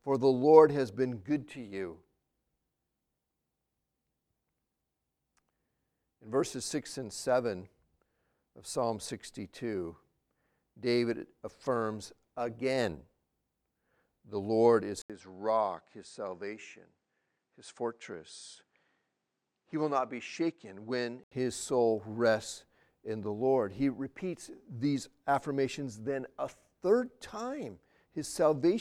for the Lord has been good to you. In verses 6 and 7 of Psalm 62, David affirms again the Lord is his rock, his salvation, his fortress. He will not be shaken when his soul rests in the Lord. He repeats these affirmations then a third time his salvation